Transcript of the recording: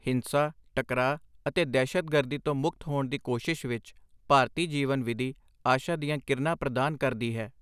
ਹਿੰਸਾ, ਟਕਰਾਅ ਅਤੇ ਦਹਿਸ਼ਤਗਰਦੀ ਤੋਂ ਮੁਕਤ ਹੋਣ ਦੀ ਕੋਸ਼ਿਸ਼ ਵਿੱਚ, ਭਾਰਤੀ ਜੀਵਨ ਵਿਧੀ ਆਸ਼ਾ ਦੀਆਂ ਕਿਰਨਾਂ ਪ੍ਰਦਾਨ ਕਰਦੀ ਹੈ।